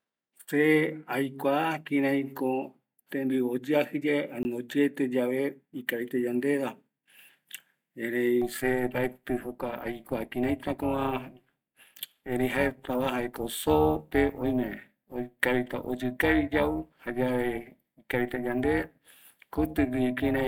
Se aikua kiraiko tembiu oyeapɨ yave jare oyia yave ikavitako yandeva, erei jokua se mbaetɨ aikua kiraitakova, erei jaetava jaeko soo oipotata oyɨ kavi yau, jayave ikavita yande, kutiguiko kiraiko